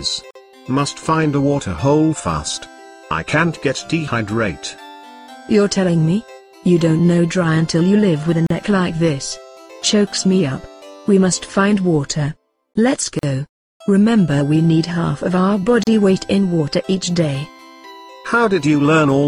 Must find a water hole fast. I can't get dehydrate. You're telling me? You don't know dry until you live with a neck like this. Chokes me up. We must find water. Let's go. Remember we need half of our body weight in water each day. How did you learn all